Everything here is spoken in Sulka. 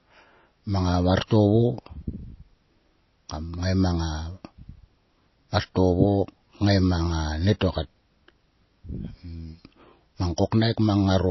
mang a vartovo. Kam ngai mang a vartov. ngai mang anieto kat. Mang koknaik mang ngaro